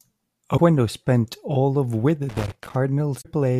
Oquendo spent all of with the Cardinals' triple A